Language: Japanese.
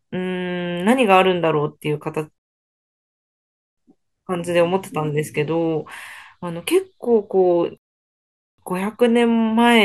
うーん、何があるんだろうっていう形、感じで思ってたんですけど、あの、結構こう、500年前